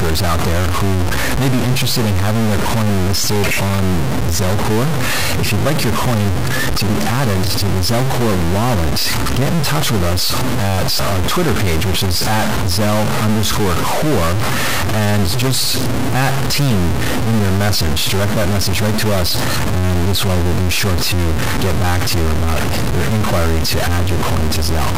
out there who may be interested in having their coin listed on Zelcore. If you'd like your coin to be added to the Zelcore wallet, get in touch with us at our Twitter page, which is at Zel underscore core, and just at team in your message. Direct that message right to us and this way, we'll be sure to get back to you about your inquiry to add your coin to Zel.